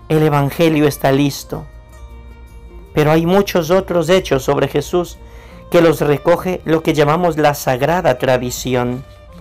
el Evangelio está listo. Pero hay muchos otros hechos sobre Jesús que los recoge lo que llamamos la sagrada tradición.